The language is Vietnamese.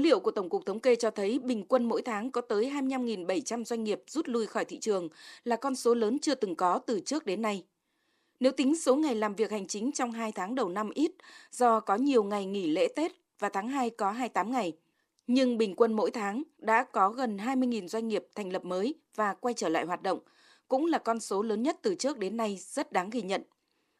liệu của Tổng cục Thống kê cho thấy bình quân mỗi tháng có tới 25.700 doanh nghiệp rút lui khỏi thị trường là con số lớn chưa từng có từ trước đến nay. Nếu tính số ngày làm việc hành chính trong 2 tháng đầu năm ít do có nhiều ngày nghỉ lễ Tết và tháng 2 có 28 ngày, nhưng bình quân mỗi tháng đã có gần 20.000 doanh nghiệp thành lập mới và quay trở lại hoạt động, cũng là con số lớn nhất từ trước đến nay rất đáng ghi nhận.